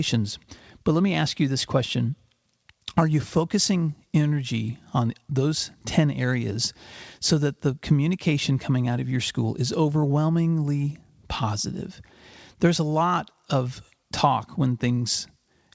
But let me ask you this question Are you focusing energy on those 10 areas so that the communication coming out of your school is overwhelmingly positive? There's a lot of talk when things